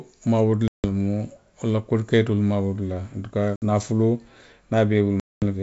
maaboo dulaa lemu, walla kodi kayitoolu maaboo dulaa, antukaa naafuloo, niŋ a be i bulumasalaŋ i